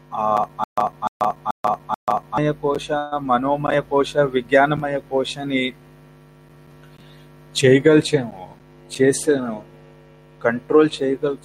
ఆ కోశ మనోమయ కోశ విజ్ఞానమయ కోశని చేయగలిచాము చేసాము కంట్రోల్